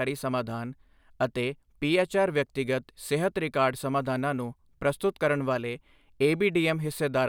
ਸਮਾਧਾਨ ਅਤੇ ਪੀਐੱਚਆਰ ਵਿਅਕਤੀਗਤ ਸਿਹਤ ਰਿਕਾਰਡ ਸਮਾਧਾਨਾਂ ਨੂੰ ਪ੍ਰਸਤੁਤ ਕਰਨ ਵਾਲੇ ਏਬੀਡੀਐੱਮ ਹਿੱਸੇਦਾਰਾਂ